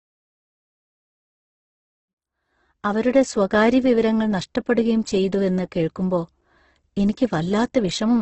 cyber ആക്രമണങ്ങൾക്ക് ഇരയാകുകയും അവരുടെ സ്വകാര്യ വിവരങ്ങൾ നഷ്ടപ്പെടുകയും ചെയ്തുവെന്ന് കേൾക്കുമ്പോ എനിക്ക് വല്ലാത്ത വിഷമമുണ്ട്